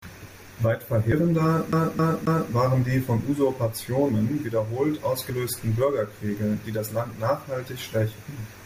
Weit verheerender waren die von Usurpationen wiederholt ausgelösten Bürgerkriege, die das Land nachhaltig schwächten.